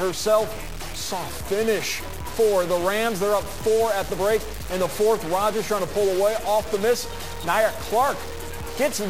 herself. Soft finish for the Rams. They're up four at the break. In the fourth, Rogers trying to pull away off the miss. Naya Clark gets